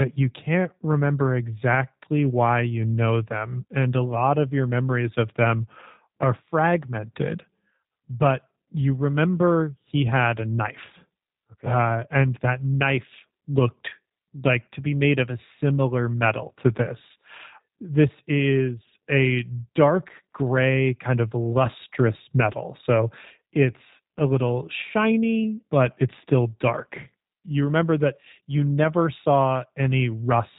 but you can't remember exactly why you know them. And a lot of your memories of them are fragmented, but you remember he had a knife. Okay. Uh, and that knife looked like to be made of a similar metal to this this is a dark gray, kind of lustrous metal. So it's a little shiny, but it's still dark. You remember that you never saw any rust